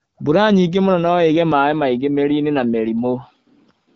mbura nyingĩ mũno noĩige maĩ maingĩ mĩrinĩ na mĩrĩmũ.